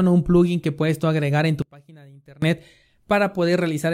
o un plugin que puedes tú agregar en tu página de internet para poder realizar el